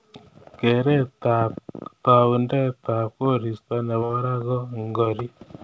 Geeretab taundetab koristob nebo raa ko ngori